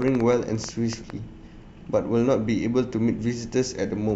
well and swiftly but will not be able to meet visitors at the moment